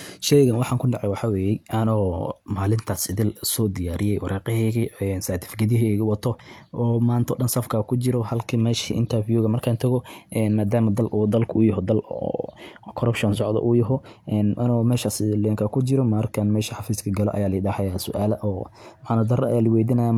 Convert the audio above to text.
Sheygin, waxaan ku nacaay. Waxa weeyay aanoo maalintaad sidan soo diyaariyay waraaqe heyigi oo saartifiki dii heegi wato oo maanta dhan safka ku jiro halkii meeshee inta fiyuga markaan tago. En madaama dal uuna dal uuna ku yahay dal korupushin socda uuna ku yahay en banobantun. Meesha soolaanka ku jiro markaan meesha Xafiiska gala ayaa liidhaxaya su'aalo oo maana darro ee la weydinayo.